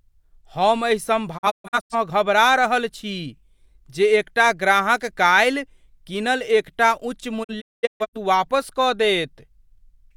हम एहि संभावनासँ घबरा रहल छी जेएकटा ग्राहक काल्हि कीनल एक टा उच्च मूल्यक वस्तु वापस कऽ देत।